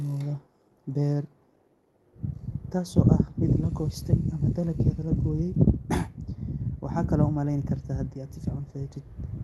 muuqda beer. Taas oo ah mid la goostay ama dalageeda la gooyay. Waxaa kaloo u malaynkartaa hadii aad si ficaan u fiirisid,